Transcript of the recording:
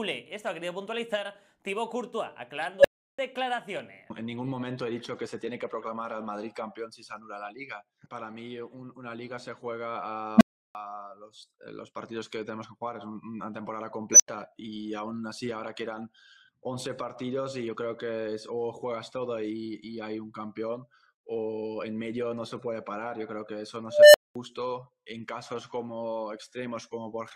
culé. Esto ha querido puntualizar Thibaut Courtois aclarando declaraciones. En ningún momento he dicho que se tiene que proclamar al Madrid campeón si se anula la liga. Para mí una liga se juega a, los, partidos que tenemos que jugar, es una temporada completa y aún así ahora eran 11 partidos y yo creo que o juegas todo y, y hay un campeón o en medio no se puede parar. Yo creo que eso no justo en casos como extremos, como por